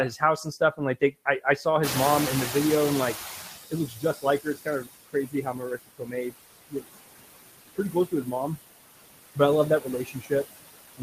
his house and stuff. And like they, I, I, saw his mom in the video, and like it looks just like her. It's kind of crazy how Marisa Tomei looks pretty close to his mom. But I love that relationship and